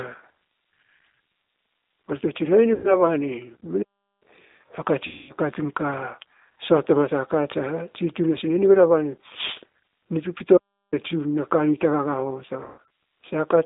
balte tsinenum e nigna bani mne hakatsinna katun ka soatma taka tsaha tsi tun nasini nigna bani ni pipito tsunno kani tagaga hobto sahakate